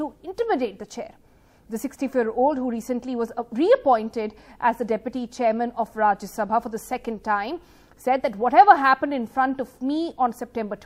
to intimidate the chair. The 64-year-old who recently was reappointed as the deputy chairman of Rajya Sabha for the second time said that whatever happened in front of me on September